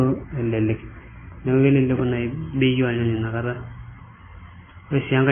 elelek neeku keleleku naai bei ornyanya ina kata ore sii enkae